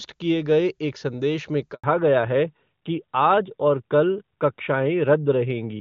किए गए एक संदेश में कहा गया है कि आज और कल कक्षाएँ रद्द रहेंगी।